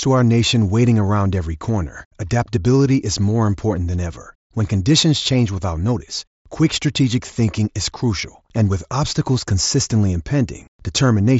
to our nation waiting around every corner, adaptability is more important than ever. When conditions change without notice, quick strategic thinking is crucial, and with obstacles consistently impending, determination